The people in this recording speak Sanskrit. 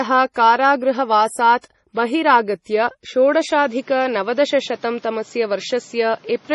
कारागृहवासात् बहिरागत्य षोडशाधिक नवदशशतं तमस्य वर्षस्य एप्रिल्